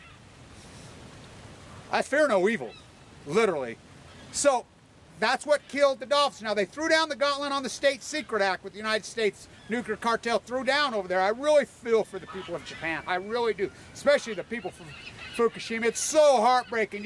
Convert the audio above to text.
I fear no evil, literally. So that's what killed the Dolphins. Now, they threw down the gauntlet on the State Secret Act with the United States nuclear cartel threw down over there. I really feel for the people of Japan. I really do, especially the people from Fukushima. It's so heartbreaking.